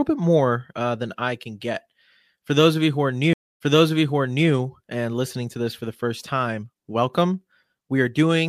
bit more uh, than I can get. For those of you who are new and listening to this for the first time, welcome. We are doing